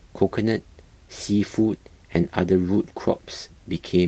Coconut Seafood and other root crops became